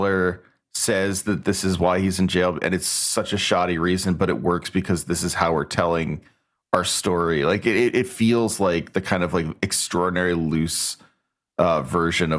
seller says that this is why he's in jail and it's such a shoddy reason, but it works because this is how we're telling our story. Like it it feels like the kind of like extraordinary loose uh version